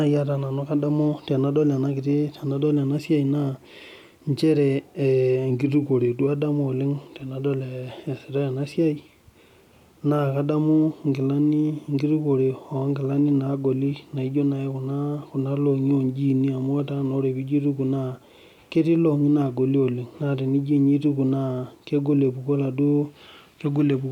atejo, tenadol ena kiti tenadol ena siai, naa enkitukuore adamu t nadol ena siai, naa kadamu, inkitukuore oo nkilani naagoli. naijo naaji Kuna longi oojini. naa tenijo aituku ketii illongi naagoli oleng kegol eouku